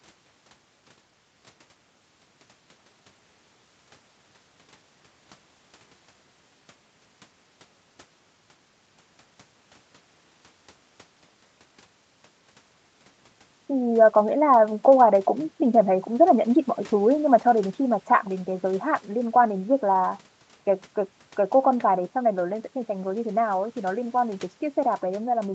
thì à, có nghĩa là cô gái đấy cũng mình cảm thấy cũng rất là nhẫn nhịn mọi thứ ấy, nhưng mà cho đến khi mà chạm đến cái giới hạn liên quan đến việc là cái cái cái cô con gái đấy sau này lớn lên sẽ thành thành người như thế nào ấy thì nó liên quan đến cái chiếc xe đạp đấy nên là mình